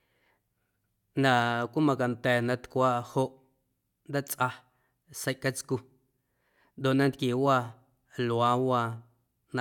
na cwimacanda̱ na tcuaaꞌa joꞌ ndaatsꞌa seiꞌ catscu ndoꞌ nanquiewaa luaawaa na